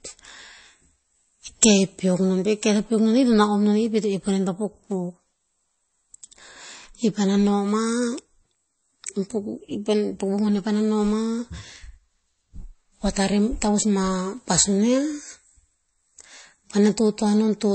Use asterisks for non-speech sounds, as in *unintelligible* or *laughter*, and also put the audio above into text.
Eh keh to peok non, peh keh to beok non na i to na'on non na i pih to oep uren pa pukpuk. I paena nomah, *unintelligible* pukpuk boneh paena no mah. Vatare tavus ma pasuniah, paena totoa non.